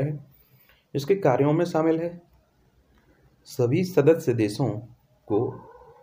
है इसके कार्यों में शामिल है सभी सदस्य देशों को